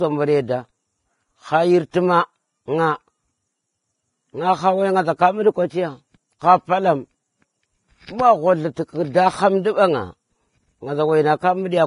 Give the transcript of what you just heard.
zombure da ha yirti ma nga gang wai nga za ka mud kochiya ha palom, mbu wa ghut dluti ku nda hamdi mba nga za wai na ka mut ya